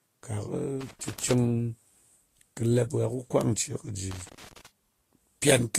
kɨ cɨng, kɨ lep gha ka kwang ce, ɓe jɨ pyan ke